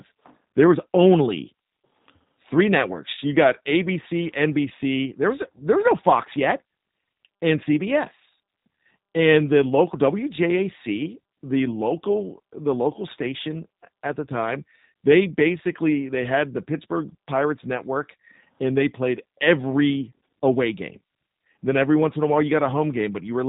there was only three networks. You got ABC, NBC. There was there was no Fox yet, and CBS and the local WJAC, the local the local station at the time, they basically they had the Pittsburgh Pirates network, and they played every away game. And then every once in a while you got a home game, but you were